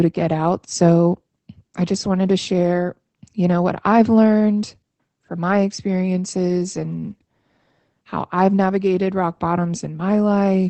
to get out so i just wanted to share you know what i've learned from my experiences and how i've navigated rock bottoms in my life